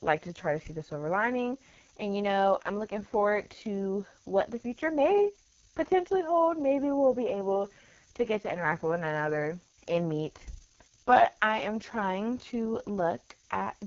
like to try to see the silver lining, and you know, I'm looking forward to what the future may potentially hold. Maybe we'll be able to get to interact with one another and meet. But I am trying to look at